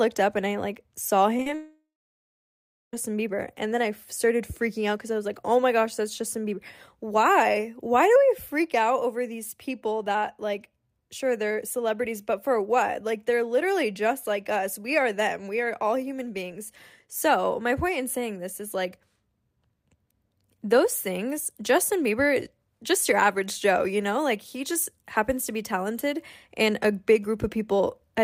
looked up and I like saw him, Justin Bieber." And then I f- started freaking out cuz I was like, "Oh my gosh, that's Justin Bieber." Why? Why do we freak out over these people that like sure they're celebrities, but for what? Like they're literally just like us. We are them. We are all human beings. So, my point in saying this is like those things, Justin Bieber just your average Joe, you know? Like he just happens to be talented and a big group of people